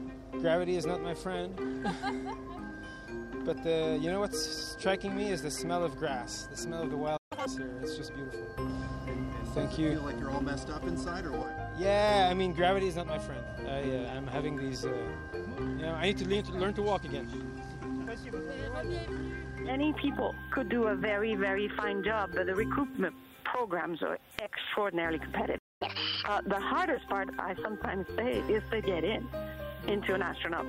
Gravity is not my friend. But the, you know what's striking me is the smell of grass, the smell of the wild grass here. It's just beautiful. And, and Thank you. Feel like you're all messed up inside, or what? Yeah, I mean gravity is not my friend. I, uh, I'm having these. Uh, you know, I need to learn to, learn to walk again. Many people could do a very, very fine job, but the recruitment programs are extraordinarily competitive. Uh, the hardest part, I sometimes say, is to get in into an astronaut